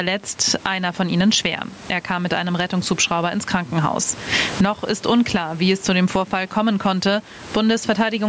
verletzt, einer von ihnen schwer. Er kam mit einem Rettungshubschrauber ins Krankenhaus. Noch ist unklar, wie es zu dem Vorfall kommen konnte. Bundesverteidigungsminister